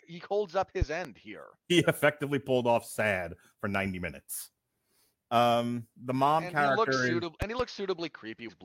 he holds up his end here. He effectively pulled off sad for ninety minutes. Um, the mom and character he looks suitab- and he looks suitably creepy he's